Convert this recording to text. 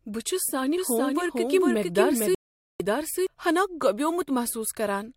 بہٕ چھس سانہ ہوم ورک کِہ مقدارٕ سۭتۍ ہناہ گۄبیومت محسوس کران۔